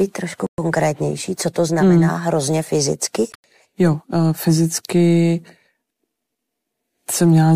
být trošku konkrétnější, co to znamená hmm. hrozně fyzicky? Jo, eh, fyzicky jsem měla